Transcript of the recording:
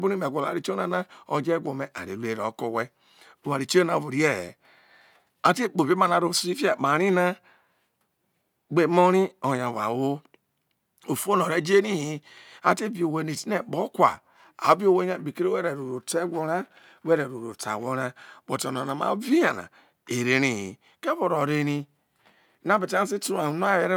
bru ri we gwolo eware tiona na ojo eqwo me are lui ro ko whe oware tiona ovo riehe a te kpobe epano aro sie fio e̱kpa ri na gbe emo̱ ri o̱yo̱ o̱vo awo ofo nọ o̱re jo eri hi ate eri owhe nọ eti ne kpo kwa a ve owhe ya kpekere are ro rote eqwo ra we̱ re̱ roro te ahwo ro but onana ma vi nya na erorerihi ko oro re ri no abe ti nya ze ta unua were